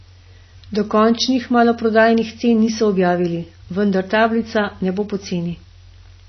Dokončnih maloprodajnih cen niso objavili, vendar tablica ne bo poceni.